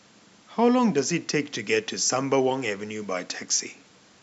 how long does it take to get to Sembawang Avenue by taxi